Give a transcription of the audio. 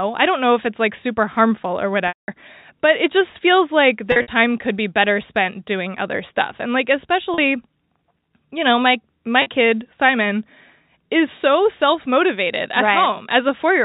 know. I don't know if it's like super harmful or whatever. But it just feels like their time could be better spent doing other stuff. And like especially you know, my my kid Simon is so self motivated at right. home as a four year